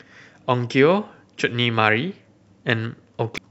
Onkyo Chutney Mary and Oakley